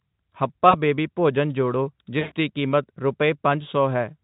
ਹੱਪਾ baby ਭੋਜਨ ਜੋੜੋ ਜਿਸ ਦੀ ਕੀਮਤ ਰੁਪਏ ਪੰਜ ਸੌ ਹੈ I